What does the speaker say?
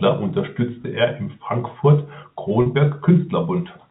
unterstützte er im Frankfurt-Cronberger-Künstler-Bund.